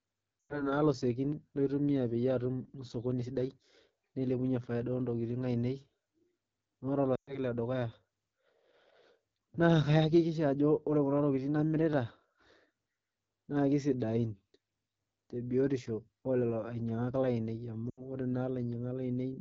naa ilosekin laitumia pee atum sokoni sidai nailepunye faida oo ntokitin ainei naa ore oloseki ledukuya naa kayakikisha ajo ore kuna tokitin namirita na kesidain tebiyotisho oo lolo ainyangak lainei amu ore naa ilainyangak lainei